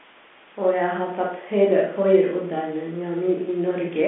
Og jeg har tatt hele høyere utdanninga mi i Norge.